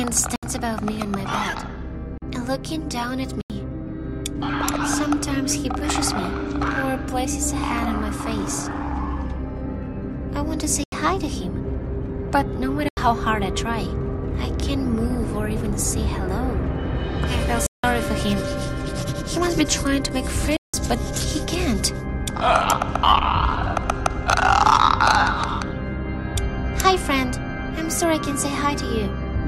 and stands above me on my bed, and looking down at me. Sometimes he pushes me or places a hand on my face. I want to say hi to him, but no matter how hard I try, I can't move or even say hello. I feel sorry for him. He must be trying to make friends, but he can't. Hi, friend. I'm sorry I can not say hi to you,